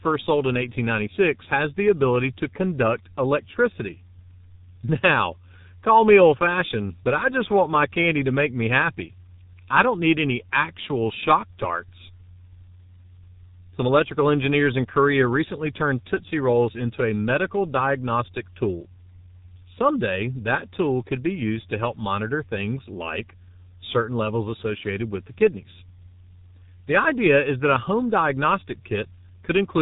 first sold in 1896, has the ability to conduct electricity. Now, call me old fashioned, but I just want my candy to make me happy. I don't need any actual shock tarts. Some electrical engineers in Korea recently turned Tootsie Rolls into a medical diagnostic tool. Someday, that tool could be used to help monitor things like certain levels associated with the kidneys. The idea is that a home diagnostic kit could include